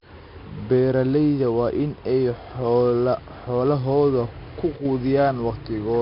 Beeralayda waa in ay xoolahooda ku quudiyaan waqtigooda.